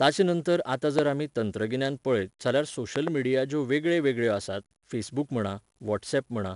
ताचेनंतर आतां जर आमी तंत्रगिन्यान पळयत, जाल्यार सोशल मिडिया ज्यो वेगळेवेगळ्यो आसात, फेसबूक म्हणा, वॉट्सॅप म्हणा